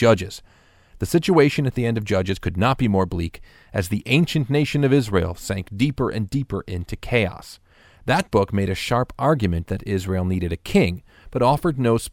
Judges. The situation at the end of Judges could not be more bleak, as the ancient nation of Israel sank deeper and deeper into chaos. That book made a sharp argument that Israel needed a king, but offered no